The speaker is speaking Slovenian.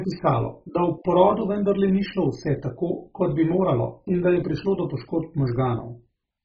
pisalo, da ob porodu vendarle ni šlo vse tako, kot bi moralo, in da je prišlo do poškodb možganov.